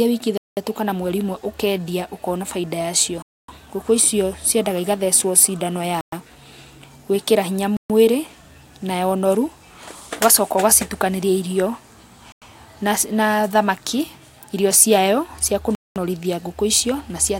wiki ithatũ kana mweri ũmwe ũkendia ũkona bainda yacio. Ngũkũ icio ciendaga igathecwo cindano ya gũĩkĩra hinya mwĩrĩ na ya ũnoru, ũgacoka ũgacitukanĩria irio na thamaki, irio ciayo cia kũnorithia ngũkũ icio na cia